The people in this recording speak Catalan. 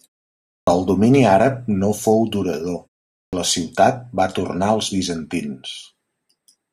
Però el domini àrab no fou durador i la ciutat va tornar als bizantins.